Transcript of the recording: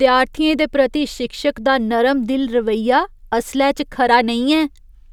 विद्यार्थियें दे प्रति शिक्षक दा नरमदिल रवैया असलै च खरा नेईं ऐ।